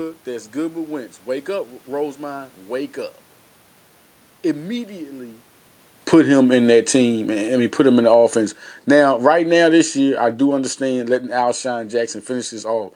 that's good with Wentz. Wake up, Roseman. Wake up. Immediately put him in that team. I mean, put him in the offense. Now, right now this year, I do understand letting Alshon Jackson finish this off.